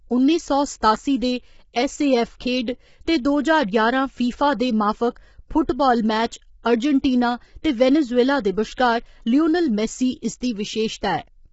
उन्नी सौ सतासी दे ऐस्स.ए.ऐफ्फ. खेढ ते दो ज्हार ञारां फीफा दे माफक फुटबाल मैच अर्जेंटीना ते वेनेजुएला दे बश्कार लियोनेल मेस्सी इसदी विशेशता ऐ।